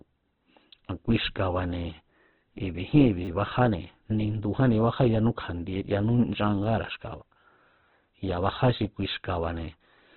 a̱ kui xka̱ba̱ne̱ i̱bi̱jín i̱bi̱ bajáne̱, nindujánni bajá yanú kja̱ndie yanú nchan ngára̱ xka̱ba̱ ya̱ bajá xi kui xka̱ba̱ne̱